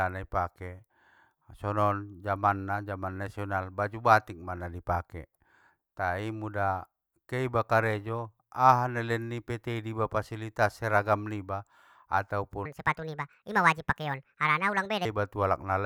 i pake, sonon jaman na jaman nasional baju batikma nadi pake, tai muda keiba karejo aha nai len pt i jiba pasilitas seragam ni iba ataupun sepatu niba ima wajib pakeon, harana ulang beda iba tu alak